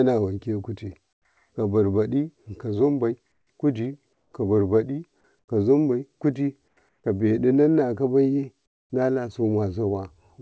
danawaike kuti danawaike kuti ka birbadi ka zunbai kuti ka birbaka ka zunbai kuti ka bedi nannakabaye nala zoma zawa